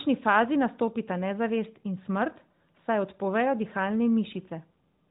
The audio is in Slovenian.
fazi nastopita nezavest in smrt, saj odpovejo dihalne mišice.